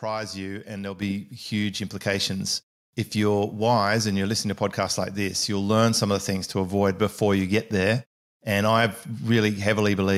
surprise you and there'll be huge implications. If you're wise and you're listening to podcasts like this, you'll learn some of the things to avoid before you get there. And I really heavily believe